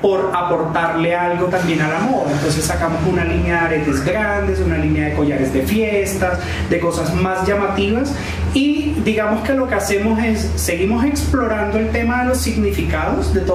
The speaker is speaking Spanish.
por aportarle algo también a la moda. Entonces sacamos una línea de aretes grandes, una línea de collares de fiestas, de cosas más llamativas y digamos que lo que hacemos es, seguimos explorando el tema de los significados, de todo